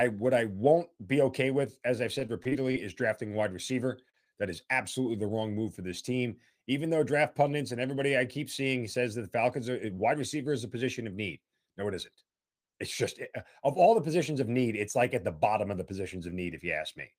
I what I won't be okay with, as I've said repeatedly, is drafting wide receiver. That is absolutely the wrong move for this team even though draft pundits and everybody I keep seeing says that the Falcons are eh, wide receiver is a position of need. No, it isn't. It's just eh, eh, of all the positions of need, it's like at the bottom of the positions of need, if you ask me.